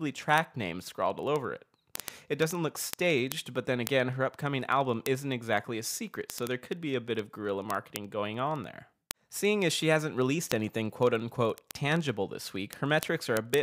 track names scrawled all over it. It doesn't look staged, but then again, her upcoming album isn't exactly a secret, so there could be a bit of guerrilla marketing going on there. Seeing as she hasn't released anything quote unquote tangible this week, her metrics are a bit